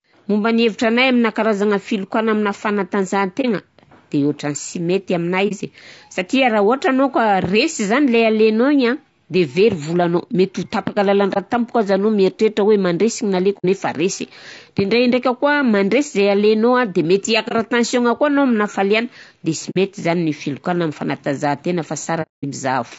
Momba ny hevitranahy amina karazagna filokana amina fanatanjahantegna de otrany sy mety aminay izy satria raha ôhatra anao ka resy zany le alainao igny an de very volanao, mety ho tapaka lalan-dra tampoka aza anao mieritreritra hoe mandresy ny naleko nefa resy de ndraikandraika koà mandresy zay alainao an de mety hiakatra tensiôgna koà anao amin'hafaliagna de sy mety zany ny filokana amina fanatanjahantegna fa sara mizaha foana.